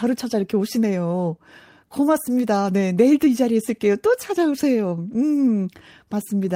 저를 찾아 이렇게 오시네요. 고맙습니다. 네, 내일도 이 자리에 있을게요. 또 찾아오세요. 음, 맞습니다.